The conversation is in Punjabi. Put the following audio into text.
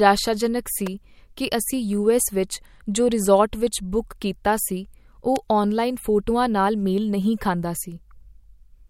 ਨਿਰਾਸ਼ਾਜਨਕ ਸੀ ਕਿ ਅਸੀਂ ਯੂਐੱਸ ਵਿੱਚ ਜੋ ਰਿਜ਼ੋਰਟ ਵਿੱਚ ਬੁੱਕ ਕੀਤਾ ਸੀ ਉਹ ਔਨਲਾਈਨ ਫੋਟੋਆਂ ਨਾਲ ਮੇਲ ਨਹੀਂ ਖਾਂਦਾ ਸੀ।